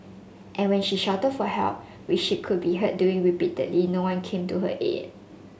and when she shouted for help which she could be heard doing repeatedly no one came to her aid